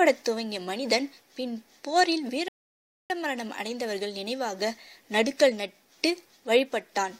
துவங்கிய மனிதன் பின் போரில் வீரமரணம் அடைந்தவர்கள் நினைவாக நடுக்கல் நட்டு வழிபட்டான்